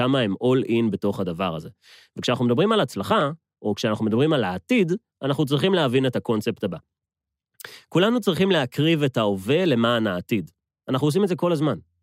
כמה הם אול אין בתוך הדבר הזה. וכשאנחנו מדברים על הצלחה, או כשאנחנו מדברים על העתיד, אנחנו צריכים להבין את הקונספט הבא. כולנו צריכים להקריב את ההווה למען העתיד. אנחנו עושים את זה כל הזמן.